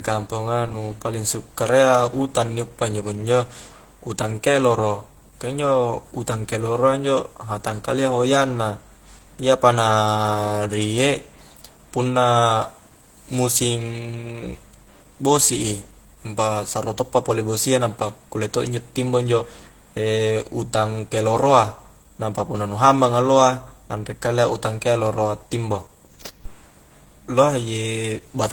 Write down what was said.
kamponga nu paling sukarra yya utang ni uppa injo kunjo, utang keloro ka injo utang keloro a injo hatang kalia hojanna, iyapa na riek punna musing bosi i nampa sarro toppa pole bosia nampa kule to injo timbo injo ee utang keloroa, nampa punna nu hambang alloa, anre kalia utang keloro attimbo lohe ji batang